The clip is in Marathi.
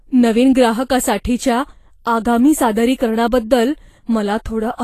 नवीन ग्राहकासाठीच्या आगामी सादरीकरणाबद्दल मला थोडं